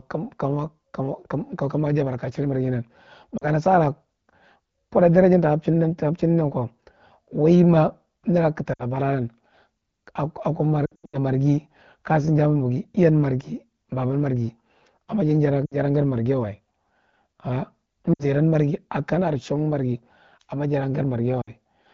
kam kama ji bara ka chid marghi kur dam, maka ma sara koidda dar jam dan a hapchindi dan ko waima undura kugu te labar alan ako mchinighi kaja sija iyan marghi baban marghi amma jan jada gadi marghiyawa, umzadam marghi akan are shan marghi, amma jan jada gadi marghiwa,